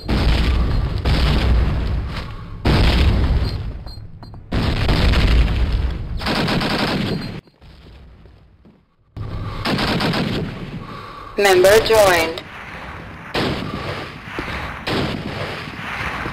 Member joined.